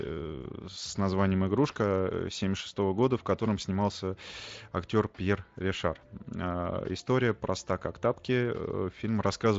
э, с названием «Игрушка» 1976 года, в котором снимался актер Пьер Ришар. А, история проста как тапки. Э, фильм рассказывает